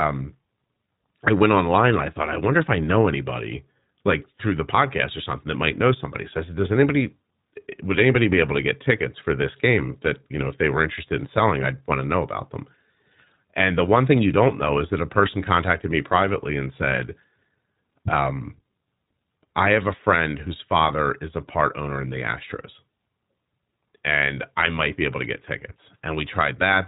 um, I went online and I thought, I wonder if I know anybody like through the podcast or something that might know somebody. So I said, does anybody? Would anybody be able to get tickets for this game? That you know, if they were interested in selling, I'd want to know about them. And the one thing you don't know is that a person contacted me privately and said um, I have a friend whose father is a part owner in the Astros, and I might be able to get tickets. And we tried that;